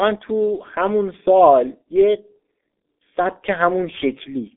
تو همون سال یه سبک همون شکلی